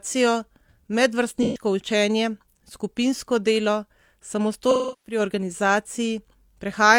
medvrstniško učenje, skupinsko delo, samostojnost organizaciji, prehajanju